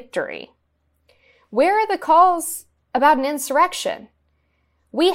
victory. Where are the calls about an insurrection? We